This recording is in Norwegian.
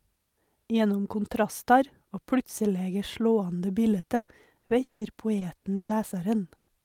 Gjennom kontrastar og plutselege slåande bilete vekkjer poeten lesaren.